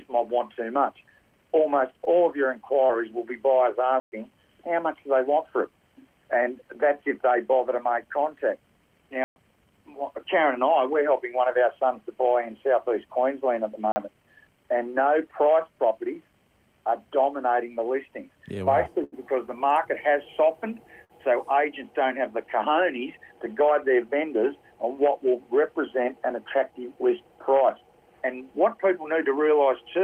might want too much. Almost all of your inquiries will be buyers asking, how much do they want for it? And that's if they bother to make contact. Now, Karen and I, we're helping one of our sons to buy in southeast Queensland at the moment and no price properties are dominating the listings. Yeah, Basically, because the market has softened, so agents don't have the cojones to guide their vendors on what will represent an attractive list price. And what people need to realise